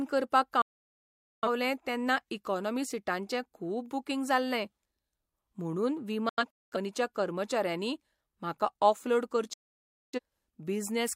करपाक पावलें तेन्ना इकॉनॉमी सिटांचें खूब बुकींग जाल्लें, म्हुणून विमान कंपनीच्या कर्मचाऱ्यांनी म्हाका ऑफलोड करचें बिझनेस